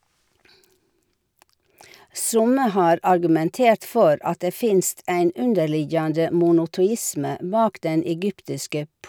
Somme har argumentert for at det finst ein underliggjande monoteisme bak den egyptiske